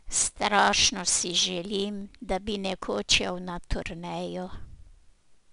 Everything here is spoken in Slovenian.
Strašno si želim, da bi nekoč šel na turnejo.